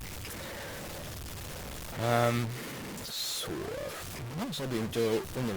så Ja, så jeg begynte å